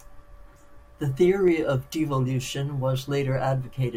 The theory of devolution, was later advocated